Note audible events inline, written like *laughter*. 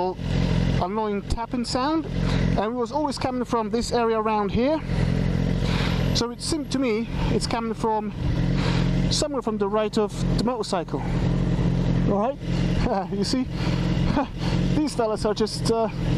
annoying tapping sound, and it was always coming from this area around here. So it seemed to me it's coming from somewhere from the right of the motorcycle. All right, *laughs* you see, *laughs* these fellas are just. Uh... *laughs*